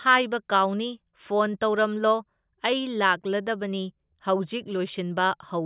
ꯍꯥꯏꯕ ꯀꯥꯎꯅꯤ, ꯐꯣꯟ ꯇꯧꯔꯝꯂꯣ, ꯑꯩ ꯂꯥꯛꯂꯗꯕꯅꯤ, ꯍꯧꯖꯤꯛ ꯂꯣꯏꯁꯤꯟꯕ